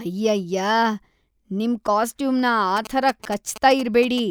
ಅಯ್ಯಯ್ಯಾ, ನಿಮ್ ಕಾಸ್ಟ್ಯೂಮ್‌ನ ಆ ಥರ ಕಚ್ತಾ ಇರ್ಬೇಡಿ.